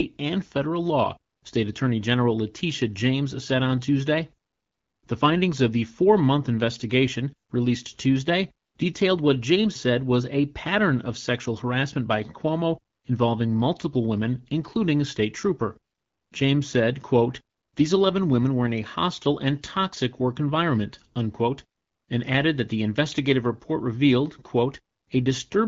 and federal law, State Attorney General Letitia James said on Tuesday. The findings of the four month investigation, released Tuesday, detailed what James said was a pattern of sexual harassment by Cuomo involving multiple women, including a state trooper. James said, quote, These 11 women were in a hostile and toxic work environment, unquote, and added that the investigative report revealed, quote, a disturbing